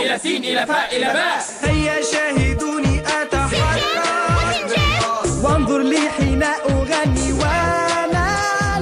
إلى سين إلى فاء إلى باء هيا شاهدوني أتحرك وانظر لي حين أغني وأنا على